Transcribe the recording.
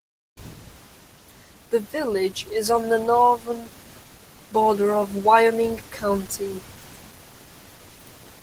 The village is on the northern border of Wyoming County.